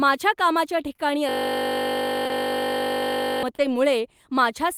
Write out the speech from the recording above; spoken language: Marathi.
माझ्या कामाच्या ठिकाणी अकार्यक्षमतेमुळे माझ्या